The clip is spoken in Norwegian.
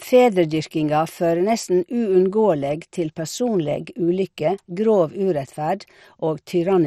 Fedredyrkinga fører nesten uunngåeleg til personleg ulykke, grov urettferd og tyranniske